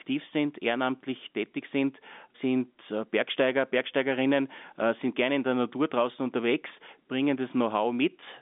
aktiv sind, ehrenamtlich tätig sind, sind äh, Bergsteiger, Bergsteigerinnen, äh, sind gerne in der Natur draußen unterwegs, bringen das Know-how mit,